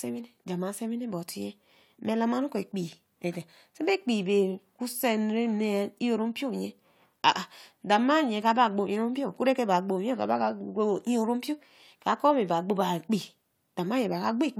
nsiwini nsiwini be tii sa be ɛkpii be kusi nu re nee ɛ'ororo mpio nyii ah dema nyii naa kabe gbo gbo ɛ'oro mpio ku re naa gbo owi naa kaba gbo gbo ɛ'ro mpio ba gbo ba ɛkpii dema- nyii naa ka gbo ɛkpii